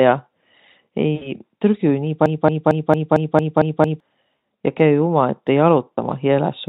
ja ei trügüq nii pall'o Ja käü umaette jalotamah ja eläs